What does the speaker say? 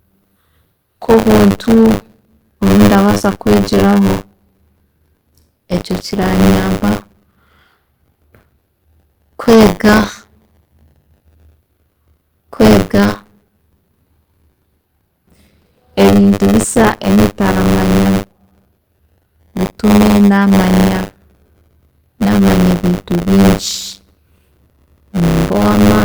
nk'obuntu obu ndabaasa kwegyeraho, ekyo kiranyamba kwega kwega ebintu bisya ebi ntaramanya bitume naamanya namanya ebintu bingi, mbe owamaani